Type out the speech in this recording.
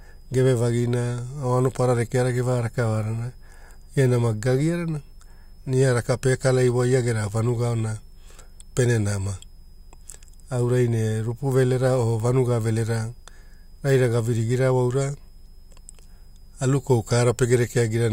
gevevagina, manopara geleka gevea rakavarana, ia nama gagiarana. Ia raka pe kala iwa ia gera vanua aona pene nama auraine rupu velera o vanuga velera raira gavirigirao aura, alukou kara pegere keagira